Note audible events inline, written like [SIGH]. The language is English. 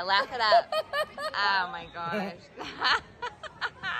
laugh it up. [LAUGHS] oh my gosh. [LAUGHS]